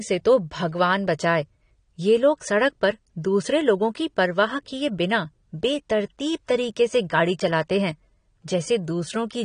से तो भगवान बचाए। ये लोग सड़क पर दूसरे लोगों की परवाह किए बिना बेतरतीब तरीके से गाड़ी चलाते हैं, जैसे दूसरों की